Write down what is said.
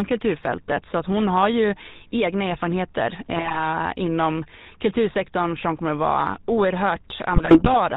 kulturfältet. Så att hon har ju egna erfarenheter eh, inom kultursektorn som kommer vara oerhört användbara